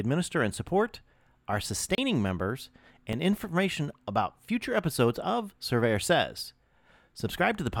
administer and support, our sustaining members, and information about future episodes of Surveyor Says. Subscribe to the